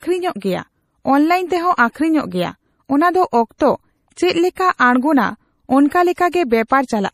ᱟᱠᱷᱨᱤᱧᱚᱜ ᱜᱮᱭᱟ ᱾ ᱚᱱᱞᱟᱭᱤᱱ ᱛᱮᱦᱚᱸ ᱟᱠᱷᱨᱤᱧᱚᱜ ᱜᱮᱭᱟ ᱾ ᱚᱱᱟ ᱫᱚ ᱚᱠᱛᱚ ᱪᱮᱫ ᱞᱮᱠᱟ ᱟᱬᱜᱚᱱᱟ ᱚᱱᱠᱟᱞᱮᱠᱟ ᱜᱮ ᱵᱮᱯᱟᱨ ᱪᱟᱞᱟᱜᱼᱟ